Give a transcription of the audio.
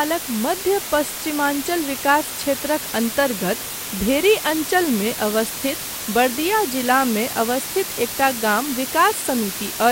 मध्य पश्चिमाञ्चल विकास क्षेत्रक अन्तर्गत भेरी अञ्चलमे अवस्थित बर्दिया जिलामे अवस्थित एकटा गाम विकास समिति